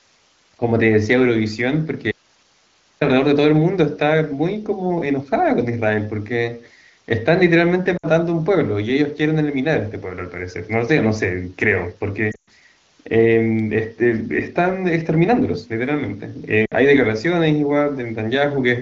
como te decía, Eurovisión, porque alrededor de todo el mundo está muy como enojada con Israel, porque están literalmente matando un pueblo y ellos quieren eliminar a este pueblo, al parecer. No sé, no sé, creo, porque... Eh, este, están exterminándolos, literalmente. Eh, hay declaraciones igual de Netanyahu, que es